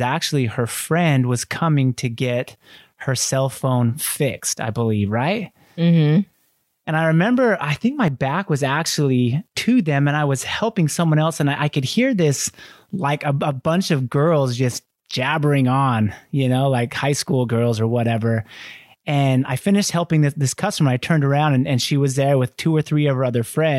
actually her friend was coming to get her cell phone fixed i believe right mm-hmm and I remember, I think my back was actually to them and I was helping someone else. And I, I could hear this like a, a, bunch of girls just jabbering on, you know, like high school girls or whatever. And I finished helping this, this customer. I turned around and, and she was there with two or three of her other friends.